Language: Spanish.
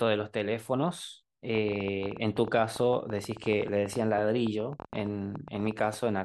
de los teléfonos. eh, en tu caso, decís que le decían ladrillo, en, en mi caso, en